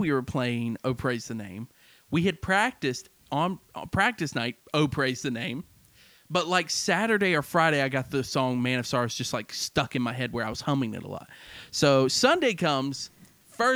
we were playing Oh Praise the Name. We had practiced on, on uh, practice night Oh Praise the Name. But like Saturday or Friday, I got the song Man of Sorrows just like stuck in my head where I was humming it a lot. So Sunday comes, first